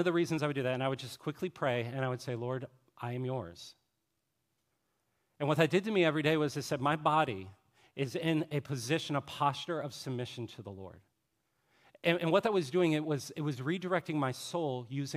of the reasons I would do that, and I would just quickly pray and I would say, Lord, I am yours. And what that did to me every day was it said, My body is in a position, a posture of submission to the Lord. And, and what that was doing, it was, it was redirecting my soul using